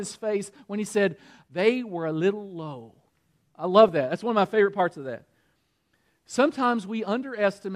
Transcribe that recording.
his face when he said, They were a little low. I love that. That's one of my favorite parts of that. Sometimes we underestimate